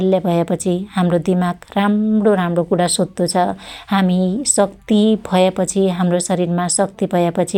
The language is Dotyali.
बल्या भयापछि हाम्रो दिमाग राम्णो राम्णो कुरा सोत्तो छ । हामी शक्त्ति भयापछि हाम्रो शरिरमा शक्त्ति भयापछि